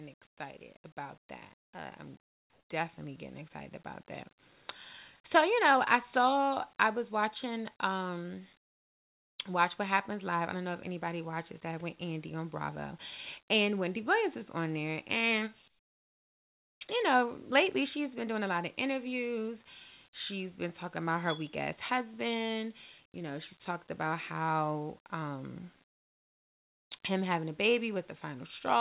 excited about that. Uh, I'm definitely getting excited about that. So, you know, I saw, I was watching, um, Watch What Happens Live. I don't know if anybody watches that with Andy on Bravo. And Wendy Williams was on there. And, you know, lately she's been doing a lot of interviews. She's been talking about her weak ass husband. You know, she's talked about how, um, him having a baby was the final straw.